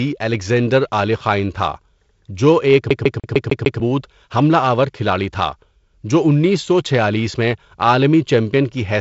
Alexander Alekhine تھا، جو ایک مضبوط حملہ آور کھلاڑی تھا جو انیسو چھیالیس میں عالمی چیمپئن کی